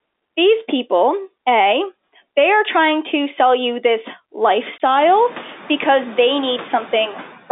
these people, A, they are trying to sell you this lifestyle because they need something from